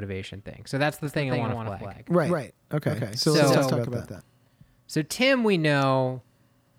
motivation thing. So that's the thing I want to flag. Right. Okay. So, so let's talk about that. So Tim, we know